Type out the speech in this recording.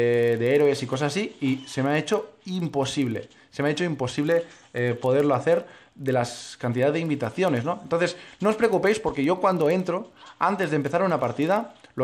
de, de, héroes y cosas así, y se me ha hecho imposible, se me ha hecho imposible poderlo hacer de las cantidades de invitaciones, ¿no? Entonces, no os preocupéis porque yo cuando entro, antes de empezar una partida, lo